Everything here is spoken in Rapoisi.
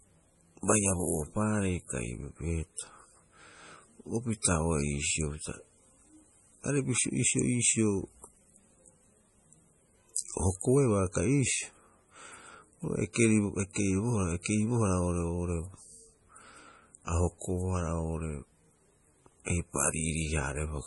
baia bo ohopaarei kai heetaa o pita'oea iisio pita are bisio- iisio iisio hokoebaa ka iisio o ekeri o ekeribohara e keibohara ore'oo oo'ore a hoko bobohara oo'ore eipa'oo a riirii- harareboroo